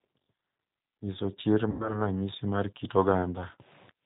Nyiso chir ranyisi mar kit oganda